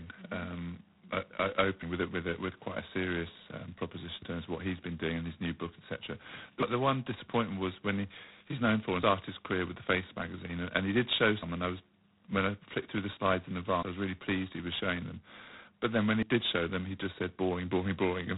Um, uh, opening with it with it with quite a serious um, proposition terms of what he's been doing in his new book, etc. The the one disappointment was when he, he's known for and started his career with the Face magazine, and he did show some. And I was when I flicked through the slides in advance, I was really pleased he was showing them. But then when he did show them, he just said boring, boring, boring, and